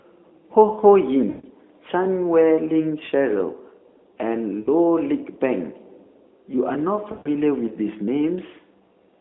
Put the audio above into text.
Ho Ho Ying Chan Wei Ling Cheryl and Loh Lik Peng you are not familiar with these names